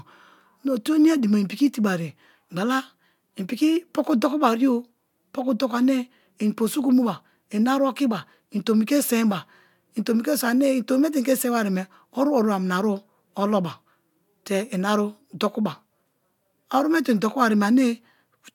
tuwo inia din me bo inpiki te bariye ghala i piki poku do kubari-o poku doku ane i posuku muba i aru okiba i tomi ke sienba i tomi ke sien, ane tomi me te i ke sien bariyeme oruwo-ruwo amina aru oloba tfre i aru dokuba aru me te i dokubariye me ane